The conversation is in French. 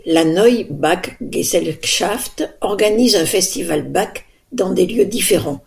la Neue Bachgesellschaft organise un festival Bach dans des lieux différents.